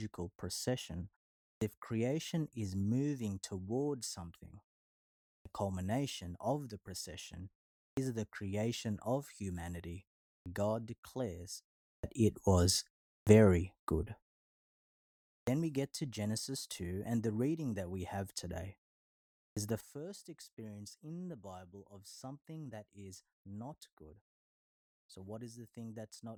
procession, if creation is moving towards something. culmination of the procession is the creation of humanity, where God declares that it was very good. then we get to Genesis 2 and the reading that we have today. is the first experience in the Bible of something that is not good. So, what is the thing that's not